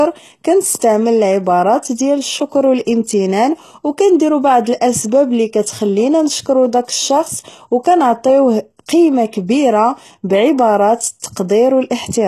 كنستعمل عبارات ديال الشكر و الامتنان و كنديرو بعض الاسباب اللي كتخلينا نشكرو داك الشخص و كنعطيوه قيمة كبيرة بعبارات التقدير و الاحترام